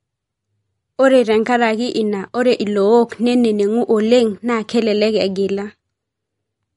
Ore tengaraki ina ore ilook nenenengu oleng na kelelek egila.